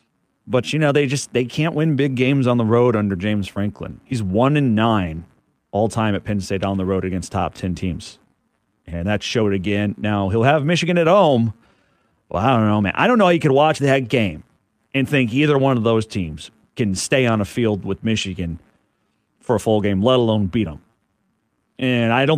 But you know, they just they can't win big games on the road under James Franklin. He's one in nine all time at Penn State on the road against top ten teams. And that showed again. Now he'll have Michigan at home. Well, I don't know, man. I don't know how you could watch that game and think either one of those teams can stay on a field with Michigan for a full game, let alone beat them. And I don't